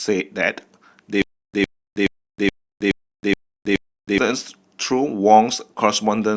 said that they existence through Wong's correspondence